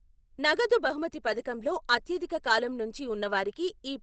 నగదు బహుమతి పథకంలో అత్యధిక కాలం నుంచి ఉన్నవారికి ఈ